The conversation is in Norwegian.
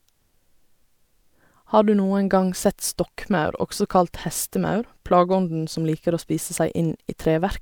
Har du noen gang sett stokkmaur, også kalt hestemaur , plageånden som liker å spise seg inn i treverket?